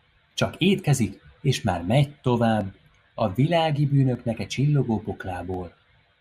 Csak étkezik, és már megy tovább, a világi bűnöknek e csillogó poklából.